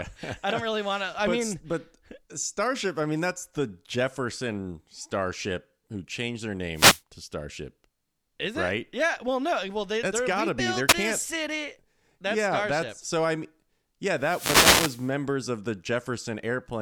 I don't really want to. I but, mean, but Starship, I mean, that's the Jefferson Starship who changed their name to Starship is it right? Yeah. Well, no. Well, they, that's got to be there. Can't city. That's yeah. Starship. That's so. I mean, yeah. That but that was members of the Jefferson airplane